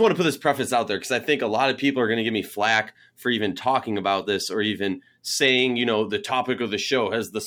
want to put this preface out there because I think a lot of people are gonna give me flack for even talking about this or even saying you know the topic of the show has the